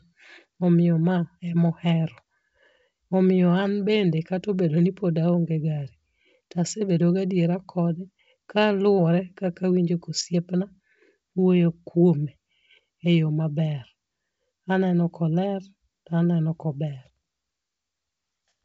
omiyo mae ema ohero. Omiyo an bende kata pod aonge gari to asebedo gi adiera kode kaluwore gi kaka osiepna wuoyo kuome. Aneno koler aneno ka ober.